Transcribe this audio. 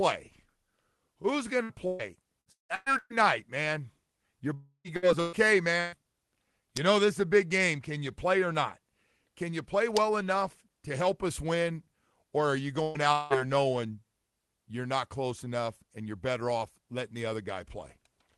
play? Who's going to play? Saturday night, man. Your goes, okay, man, you know this is a big game. Can you play or not? Can you play well enough to help us win? Or are you going out there knowing you're not close enough and you're better off letting the other guy play?